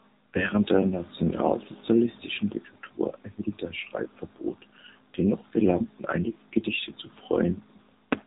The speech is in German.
Während der nationalsozialistischen Diktatur erhielt er Schreibverbot, dennoch gelangten einige Gedichte zu Freunden.